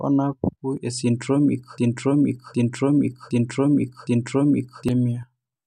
onaapuku esindiromic